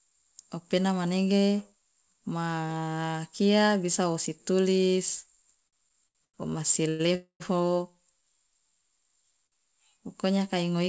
Opena manege ma kia bisa wosi tulis womasi lefo pokonya kai ngoe